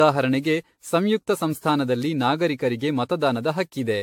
ಉದಾಹರಣೆಗೆ, ಸಂಯುಕ್ತ ಸಂಸ್ಥಾನದಲ್ಲಿ ನಾಗರಿಕರಿಗೆ ಮತದಾನದ ಹಕ್ಕಿದೆ.